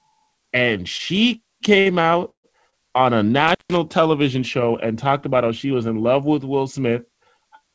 And she came out on a national television show and talked about how she was in love with Will Smith,